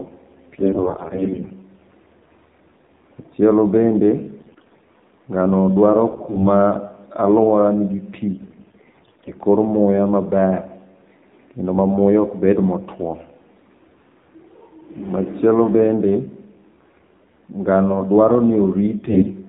piero ariyo. Machielo bende, ngano dwaro kuma aluora nigi pii e kor muya maber, kendo mamuya kobed motuo. Machielo bende, ngano dwaro ni orite